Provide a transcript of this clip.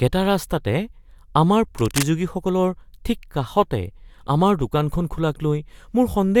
একেটা ৰাস্তাতে আমাৰ প্ৰতিযোগীসকলৰ ঠিক কাষতে আমাৰ দোকানখন খোলাকলৈ মোৰ সন্দেহ